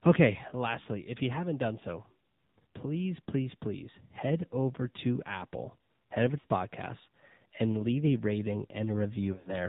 Okay, lastly, if you haven't done so, please, please, please head over to Apple, head over to podcasts, and leave a rating and a review in there